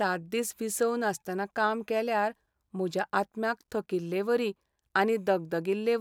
सात दीस विसव नासतना काम केल्यार म्हज्या आत्म्याक थकिल्लेवरी आनी दगदगिल्लेवरी